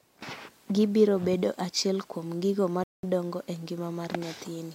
Gibiro bedo achiel kuom gigo madongo e ngima mar nyathini.